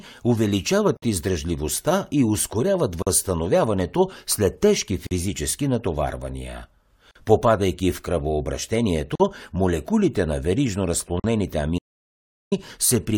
увеличават издръжливостта и ускоряват възстановяването след тежки физически натоварвания. Попадайки в кръвообращението, молекулите на верижно разклонените аминокиселини се